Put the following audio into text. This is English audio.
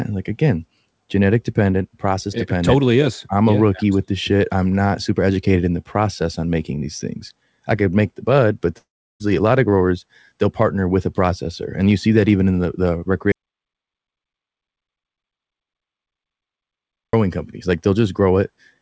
Like again, genetic dependent, process it dependent. totally is. I'm a yeah, rookie absolutely. with the shit. I'm not super educated in the process on making these things. I could make the bud, but usually a lot of growers they'll partner with a processor, and you see that even in the, the recreational growing companies. Like they'll just grow it